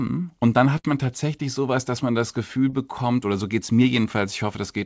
und dann hat man tatsächlich sowas, dass man das Gefühl bekommt, oder so geht es mir jedenfalls, ich hoffe, das geht